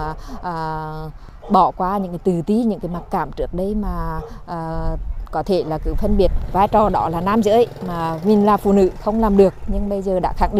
bỏ qua những cái từ tí những cái mặc cảm trước đây mà có thể là cứ phân biệt vai trò đó là nam giới mà mình là phụ nữ không làm được nhưng bây giờ đã khẳng